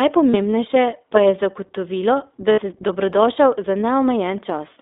Najpomembnejše pa je zagotovilo, da si dobrodošel za neomejen čas.